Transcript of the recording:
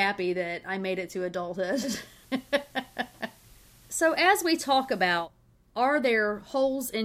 happy that I made it to adulthood. so, as we talk about, are there holes in